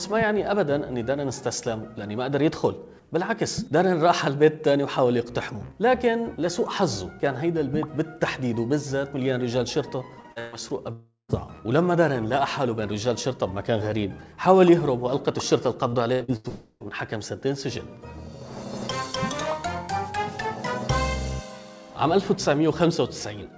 بس ما يعني أبدا أني دارين استسلم لأني يعني ما قدر يدخل بالعكس دارين راح على البيت الثاني وحاول يقتحمه لكن لسوء حظه كان هيدا البيت بالتحديد وبالذات مليان رجال شرطة لأني مسروق قبل ساعة ولما دارين لقى حاله بين رجال شرطة بمكان غريب حاول يهرب وألقت الشرطة القبض عليه بكل سهولة وانحكم سنتين سجن عام 1995